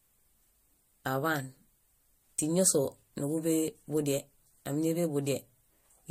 aḃaan, tíñasoo níġuḃeḃudiẽ. Ámiñaḃeḃudiẽ,